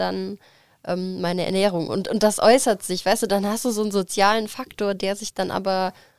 dann ähm, meine Ernährung. Und, und das äußert sich, weißt du, dann hast du so einen sozialen Faktor, der sich dann aber